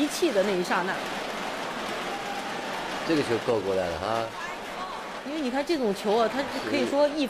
气的那一刹那。这个球够过来了哈，因为你看这种球啊，它可以说一